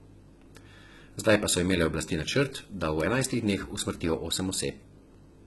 Zdaj pa so imele oblasti načrt, da v enajstih dneh usmrtijo osem oseb.